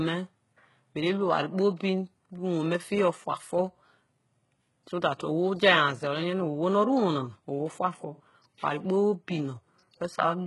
me̠, mere ruere uwou me̠ fi ho̠ fuafo so tha ohwo je̠ nyaze o̠ re̠ ne̠ no̠ ohwo, ho̠ o̠ rro̠ uwou nana ohwo fuafo oware kpobi no̠ me̠ sarru